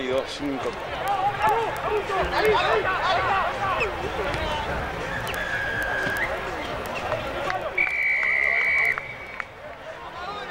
5